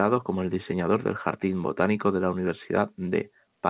como el diseñador del jardín botánico de la Universidad de